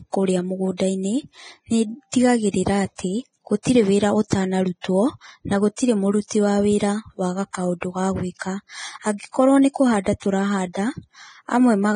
kũrĩa mũgũnda-inĩ, nĩndigagĩrĩra atĩ gũtirĩ wĩra ũtanarutwo na gũtirĩ mũruti wa wĩra waga kaũndũ ga gwĩka. Angĩkorwo nĩkũhanda tũrahanda, amwe